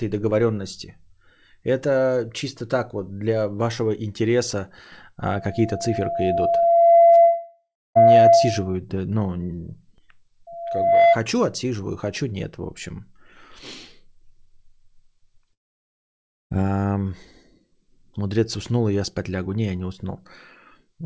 и договоренности. Это чисто так вот для вашего интереса а, какие-то циферки идут. В не отсиживаю, ну, как бы хочу отсиживаю, хочу нет, в общем. Мудрец уснул, и я спать лягу. Не, я не уснул.